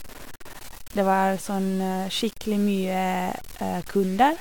Det var sånn skikkelig mye kunder.